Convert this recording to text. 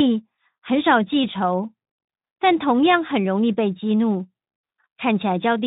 俐，很少记仇，但同样很容易被激怒，看起来娇滴